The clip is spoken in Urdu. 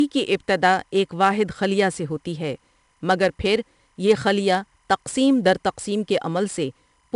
کی ابتدا ایک واحد خلیہ سے ہوتی ہے مگر پھر یہ خلیہ تقسیم در تقسیم کے عمل سے